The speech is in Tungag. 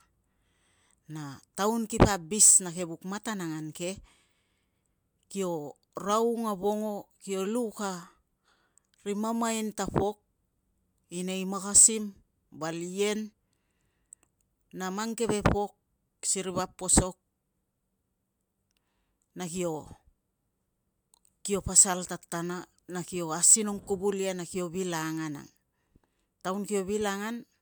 Na taun ki abis a keve vuk matan angan ke, kio raung a vongo kio luk a ri mamain ta pok i nei makasim, val ien, na mang keve pok siri vap posok na kio pasal tatana na kio asinong kuvul ia na kilo vil a angan ang. Taun kio vil angan